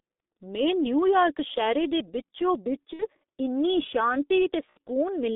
में न्यूयार्क शैह्‌रे दे बिच्चो बिच्च इन्नी शांति ते सकून